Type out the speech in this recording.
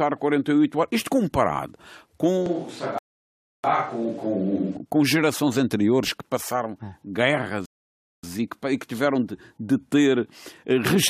48 horas, isto comparado com, sei lá, com, com, com gerações anteriores que passaram hum. guerras e que, e que tiveram de, de, ter eh,